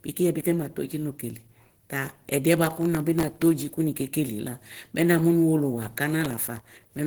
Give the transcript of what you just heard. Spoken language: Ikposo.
kʋyɛbi kematodʒi nokele ta ɛdiɛ bʋakʋ nɔbi natodʒi kʋnikekele la mɛ namʋ nʋ ʋwolowo akana lafa mɛ